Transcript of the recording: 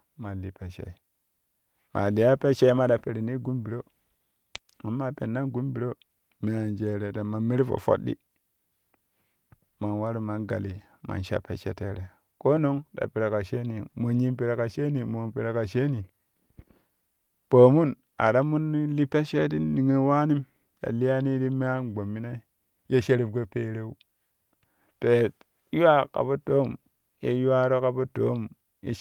man li pesshoi maa liya pesshoi ma ta perini gun biro man maa pennan gun biro an jeere ta ma me ti po foɗɗi man waru man gali man sha pessho teere koonong ta peru ka sheeni monyinperu ka sheeni moon peru ka sheeni pomun a ta min li pesshoi ti niyo waanim ta liyani ti mo an gbo minai ye sherebƙo peereu to ye yuwaa ka po toom ye yuwaro ka po toom